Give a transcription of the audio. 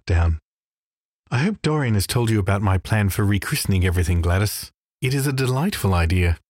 down. I hope Dorian has told you about my plan for rechristening everything, Gladys. It is a delightful idea.